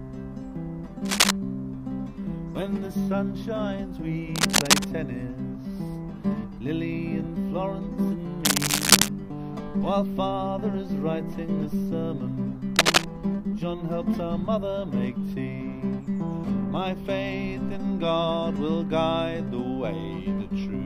When the sun shines, we play tennis, Lily and Florence and me. While father is writing a sermon, John helps our mother make tea. My faith in God will guide the way, the truth